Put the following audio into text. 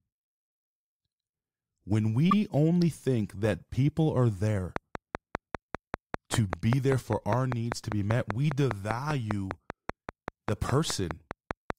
When we only think that people are there to be there for our needs to be met, we devalue the person